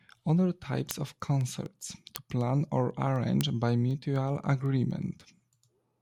Other Types of concerts, To plan or arrange by mutual agreement.